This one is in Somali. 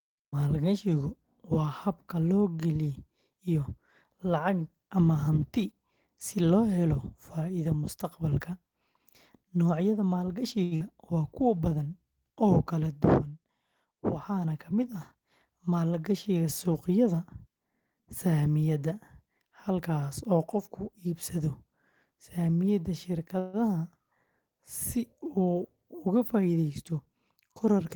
Maalgashigu waa habka loo geliyo lacag ama hanti si loo helo faa’iido mustaqbalka. Noocyada maalgashiga waa kuwo badan oo kala duwan, waxaana ka mid ah: maalgashiga suuqyada saamiyada, halkaas oo qofku iibsado saamiyada shirkadaha si uu uga faa’iideysto kororka